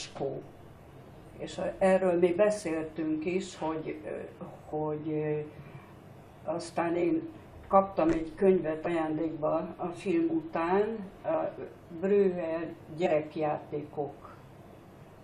freskó. És erről mi beszéltünk is, hogy, hogy aztán én kaptam egy könyvet ajándékba a film után, a Brüher gyerekjátékok